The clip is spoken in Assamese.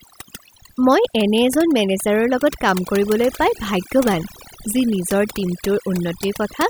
মই এনে এজন মেনেজাৰৰ লগত কাম কৰিবলৈ পাই ভাগ্যৱান যি নিজৰ টীমটোৰ উন্নতিৰ কথা